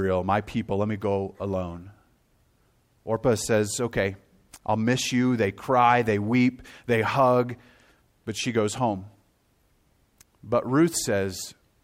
Israel, my people. Let me go alone. Orpah says, Okay, I'll miss you. They cry, they weep, they hug, but she goes home. But Ruth says,